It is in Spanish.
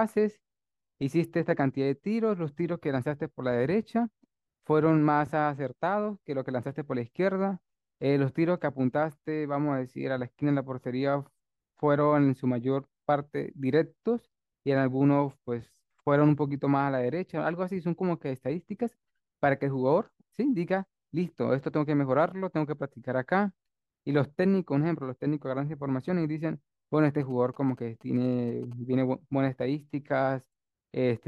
pases Hiciste esta cantidad de tiros, los tiros que lanzaste por la derecha fueron más acertados que los que lanzaste por la izquierda. eh, los tiros que apuntaste, vamos a decir, a la esquina de la portería fueron en su mayor parte directos y en algunos pues fueron un poquito más a la derecha, algo así, son como que estadísticas para que el jugador, sí, diga, listo, esto tengo que mejorarlo, tengo que practicar acá. Y los técnicos, un ejemplo, los técnicos agarran esa información y dicen, bueno, este jugador como que tiene, tiene bu- buenas estadísticas este,